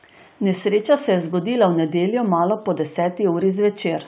Nesreča se je zgodila v nedeljo malo po deseti uri zvečer.